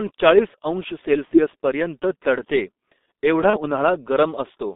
चाळीस अंश सेल्सिअसपर्यंत चढते, एवढा उन्हाळा गरम असतो.